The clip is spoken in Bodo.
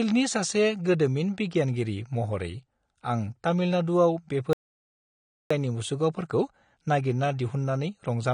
फिल्डनि सासे गोदोमिन बिगियानगिरि महरै, आं तामिलनाडुआव बेफोर गोदो-गोदायनि मुसुखाफोरखौ नागिरना दिहुननानै रंजानाय